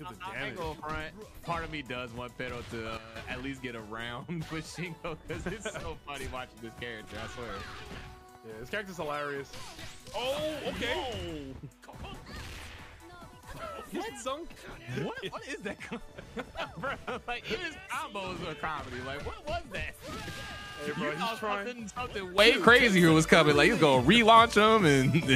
at the damage. Front. Part of me does want Pero to uh, at least get around with Shingo because it's so funny watching this character, I swear. Yeah, this character's hilarious. Oh, okay what song? What? What is that? bro, like his combos are comedy. Like what was that? Hey, bro, you thought something, something way crazier was coming. Like he's gonna relaunch him and,